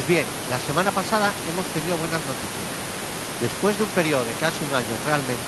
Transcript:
bien, la semana pasada hemos tenido buenas noticias. Después de un periodo de casi un año realmente